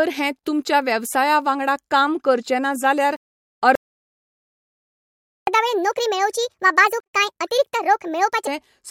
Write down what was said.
हें तुमच्या वेवसाया वांगडा काम करचें ना जाल्यार, अर्दवेळ नोकरी मेळोवची वा बाजूक कांय अतिरिक्त रोख मेळोवपाचे